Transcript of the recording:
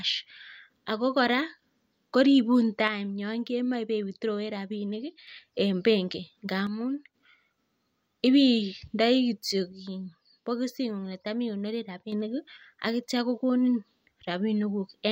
cash ago kora koribun time yon kemoche ibei withdrawen rabinik en benki ngamun ibeindoi kityo bogisit ye tam ikonoren rabinik ak kityo kogonin rabinikuk